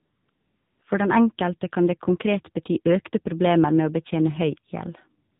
For den enkelte kan det konkret bety økte problemer med å betjene høy gjeld.